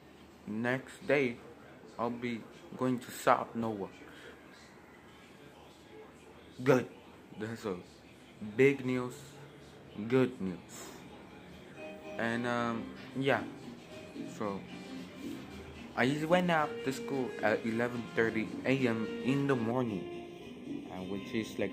next day, I'll be going to South Nova. Good. That's a big news, good news. And um, yeah, so I went out to school at 11:30 a.m. in the morning, and uh, which is like